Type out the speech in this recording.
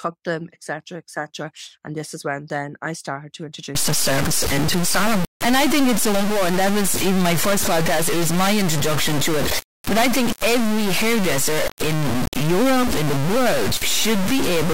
cut them, etc., etc. And this is when then I started to introduce this service into the salon. And I think it's so important. That was even my first podcast. It was my introduction to it. But I think every hairdresser in Europe, in the world, should be able